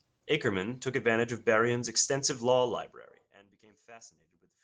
Akerman took advantage of Berrien's extensive law library and became fascinated with the